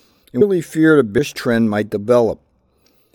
in clearly feared a bearish trend might develop.